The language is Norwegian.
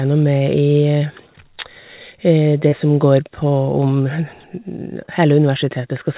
jeg nå med i det som går på om hele universitetet skal